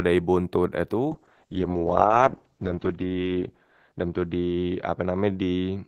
dayi bontot e tu ye muat dem tu di dem tu di ape name e di